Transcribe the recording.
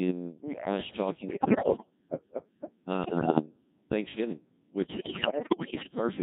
in us talking about um, Thanksgiving, which is right? which is perfect